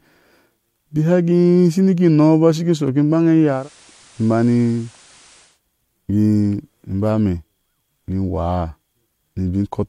bik hani ishi ni ki nɔɔ ba shi ki shɔk iki baŋe eine yaa raa ni bani im baa ime i bik bai iwea nijei ikɔtɔ